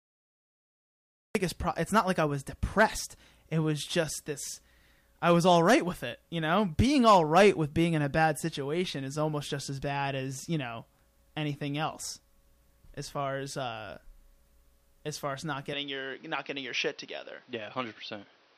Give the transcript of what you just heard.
um biggest pro it's not like i was depressed it was just this i was all right with it you know being all right with being in a bad situation is almost just as bad as you know anything else as far as uh as far as not getting your not getting your shit together yeah 100%